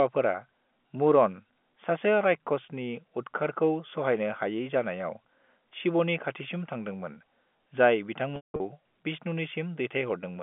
देवाफोरा, 'मुरन' - सासे रायक्षसनि उदखारखौ सहायनो हाय़ै जानायाव, शिवनि खाथिसिम थांदोंमोन, जाय बिथांमोनखौ विष्णुनिसिम दैथायहरदोंमोन।